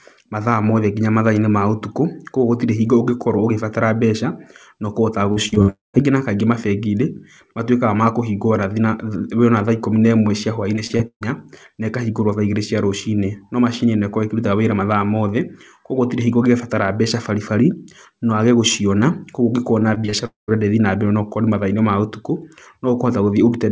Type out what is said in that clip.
mathaa mothe nginya mathaa-inĩ ma ũtukũ. Koguo gũtirĩ hingo ũngĩkorwo ũgĩbatara mbeca na ũkorwo ũtagũciona. Kaingĩ na kaingĩ mabengi-inĩ nĩ matuĩkaga kũhingwo ũrathi na we ona thaa ikũmi na ĩmwe cia hwainĩ ciakinya, na ĩkahingũrwo tha igĩrĩ cia rũcinĩ. No macini ĩno ĩkoragwo ĩkĩruta wĩra mathaa mothe. Koguo hatirĩ hingo ũngĩbatara mbeca baribari na waage gũciona. Koguo ũngĩkorwo na biacara ũrenda ĩthiĩ na mbere ona okorwo nĩ mathaa-inĩ ma ũtukũ, no ũkũhota gũthiĩ ũrute